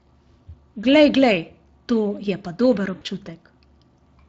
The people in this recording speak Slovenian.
Glej, glej, to je pa dober občutek.